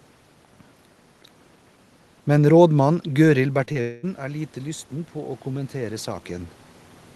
Men rådmann Gøril Bertheussen er lite lysten på å kommentere saken.